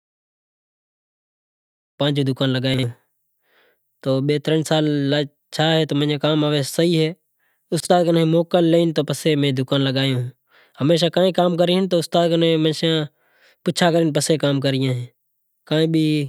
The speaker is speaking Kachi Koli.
کھولیو تو بئے ترن سال چھا ہے تو کام ئے صحیح اے۔ استاد نے موکل لئی پسے میں دکان لگایو ہمیشہ کائیں کام کریئیں تو استاد کن پوسا کرے پسے کام کریئں۔ کائیں بھی